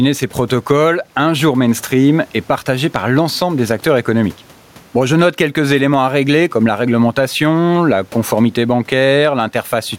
ces protocoles un jour mainstream et partagés par l'ensemble des acteurs économiques. Bon, je note quelques éléments à régler comme la réglementation, la conformité bancaire, l'interface